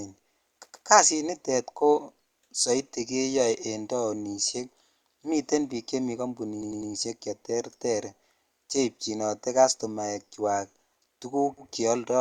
Kasit nitet ko saiti keyoe en taonisiek. Miten biik chemi kampunisiek cheterter che ipchinote kastomaekywak tuguk che aldo